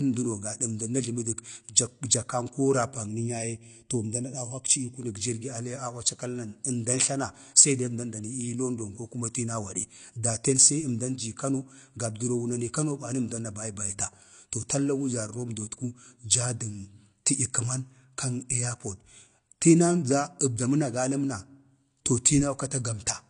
dəno gadak əmdam ajləmə dək jakan koo rapagənən ya ye, too əmdan adahwakciii kunək jirgi alee a wacakal na əmdan tlana se əmdan dani, ii london ko kuma tii nawgade, datən se əmdan jii kano gabdəro gani kano bani əmdan ga baibaita to talla wujarromdotku jaa dən tədyək-kəman kan airport. tinan za əbdaman agalam na, to tinau kata gamta.